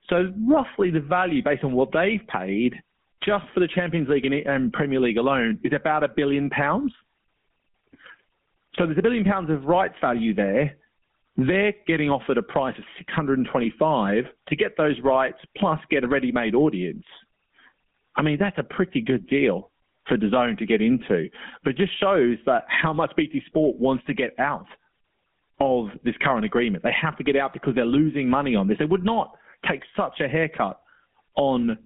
So roughly the value based on what they've paid just for the Champions League and Premier League alone is about a billion pounds. So there's a billion pounds of rights value there they're getting offered a price of 625 to get those rights plus get a ready-made audience i mean that's a pretty good deal for DAZN to get into but it just shows that how much bt sport wants to get out of this current agreement they have to get out because they're losing money on this they would not take such a haircut on